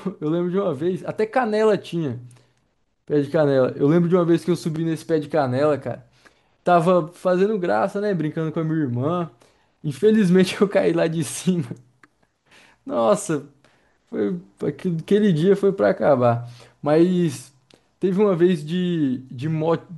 eu lembro de uma vez, até canela tinha, pé de canela. Eu lembro de uma vez que eu subi nesse pé de canela, cara. Tava fazendo graça, né, brincando com a minha irmã. Infelizmente eu caí lá de cima. Nossa, Foi, aquele aquele dia foi pra acabar. Mas teve uma vez de, de mo-